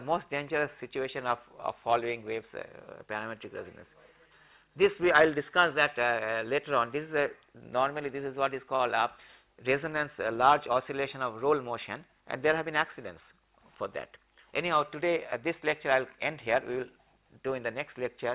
most dangerous situation of, of following waves, uh, parametric resonance. This we I'll discuss that uh, uh, later on. This is a, normally this is what is called a resonance, a large oscillation of roll motion, and there have been accidents for that. Anyhow, today uh, this lecture I'll end here. We will do in the next lecture.